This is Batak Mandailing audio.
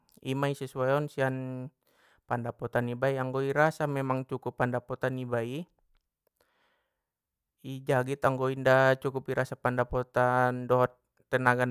ima i sasueon sian pandapotan nibai anggo irasa memang cukup pandapotan nibai i, i jagit anggo inda cukup irasa pandapotan dohot tenaga